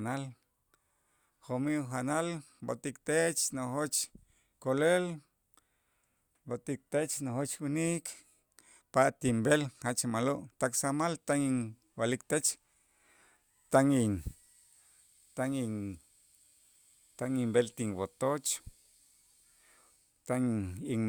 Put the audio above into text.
janal jo'mij ujanal b'o'tik tech nojoch ko'lel, b'o'tik tech nojoch winik pat inb'el jach ma'lo' tak samal tan inwa'lik tech tan in tan in tan inb'el tinwotoch tan